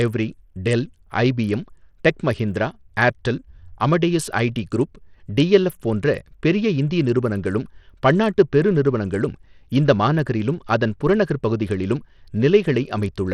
Every, Dell, IBM, tech Mahindra, Airtel, Amadeus IT group, DLF போன்ற பெரிய இந்திய நிறுவனங்களும் பன்னாட்டுப் பெருநிறுவனங்களும் இந்த மாநகரிலும் அதன் புறநகர் பகுதிகளிலும் நிலைகளை அமைத்துள்ளன.